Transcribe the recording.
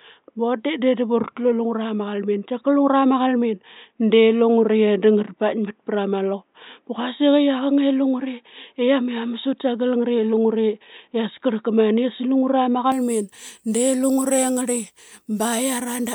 botit de div urutlu lungura ma qalmin. Tika lungura ma qalmin de lungure i da ngara paikmat pra ma luqup, ba quasik i aqang i lungure ama yiamas ut sagel ngat i lungure askarlka mani sa lungura ma galmin de lungure ngarli ba yiara da